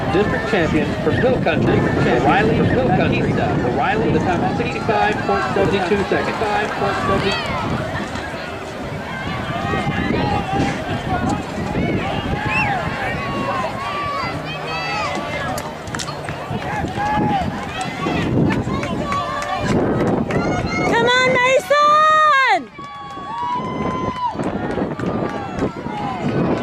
district champion from Hill Country, O'Reilly Baptista, with a time of 65.72 seconds.